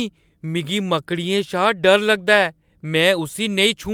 ! मिगी मकड़ियें शा डर लगदा ऐ। में उस्सी नेईं छूह्‌न